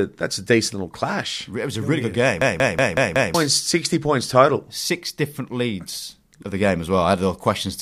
that's a decent little clash. It was a really yeah. good game. points, sixty points total. Six different leads of the game as well. I had little questions